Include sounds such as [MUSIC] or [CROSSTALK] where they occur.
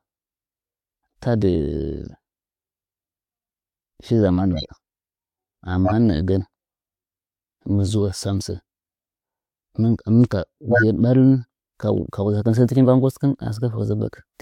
tadi [HESITATION] shi zamanuwo amma nɚɚgɚn hɨn ɨ miɨ zu’o sam sɚ hɨmɨh hɨmɨh kaka wuzakɨh sɚ tɨkɨh mba nggoskɨh a sɨkɚ fɚzɚ gbɚk